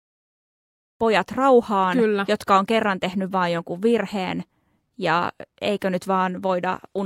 jättää jo nämä kivat pojat rauhaan, kyllä. jotka on kerran tehnyt vain jonkun virheen, ja eikö nyt vaan voida